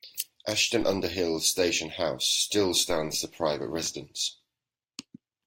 Ashton under Hill station house still stands as a private residence.